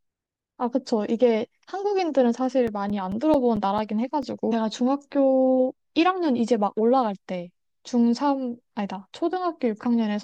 아, 그쵸. 이게 한국인들은 사실 많이 안 들어본 나라긴 해가지고, 제가 중학교 1학년 이제 막 올라갈 때, 중3, 아니다, 초등학교 6학년에서